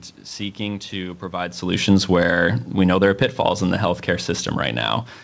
seeking to provide solutions where we know there are pitfalls in the healthcare system right now